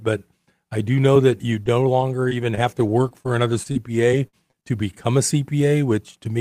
but I do know that you no longer even have to work for another CPA to become a CPA, which to me